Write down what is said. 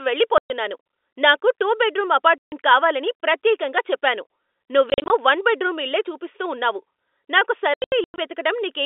వెళ్ళిపోతున్నాను. నాకు two bedroom apartment కావాలని ప్రత్యేకంగా చెప్పాను, నువ్వేమో వన్ బెడ్రూమ్ ఇళ్ళే చూపిస్తూ ఉన్నావు. నాకు సరైన ఇల్లు వెతకటం